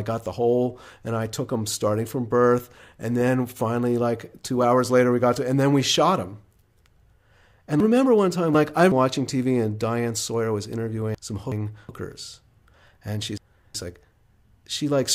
got the whole, and I took him starting from birth, and then finally, like two hours later, we got to, and then we shot him. And like I remember one time watching TV and Diane Sawyer was interviewing some hookers, and she's like, she like